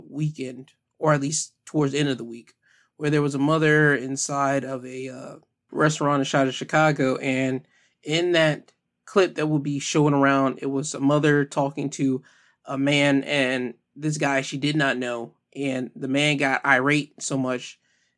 weekend, or at least towards the end of the week, where there was a mother inside of a uh, restaurant inside of Chicago, and in that clip that will be showing around, it was a mother talking to a man and this guy she did not know, and the man got irate so much